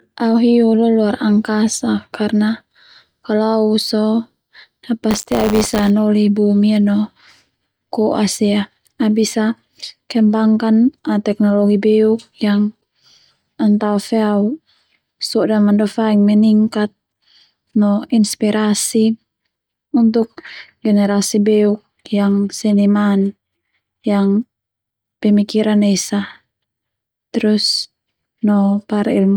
Au hi lo luar angkasa karna kalo au so na pasti au bisa anoli bumi ia no ko'as ia, au bisa kembangkan teknologi beuk yang ana tao fe au so'da mandofaing meningkat no inspirasi untuk generasi beuk yang seniman yang pemikiran esa terus no para